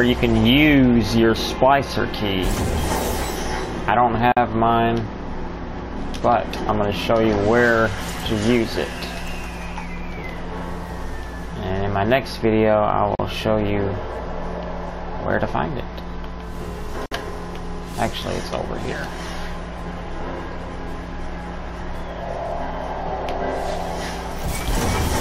you can use your splicer key. I don't have mine, but I'm going to show you where to use it. And in my next video, I will show you where to find it. Actually, it's over here.